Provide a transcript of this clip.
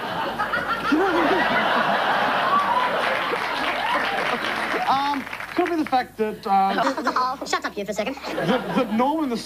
um, could be the fact that... Uh, the, the, oh. Shut up, you, for a second. That, that Norman the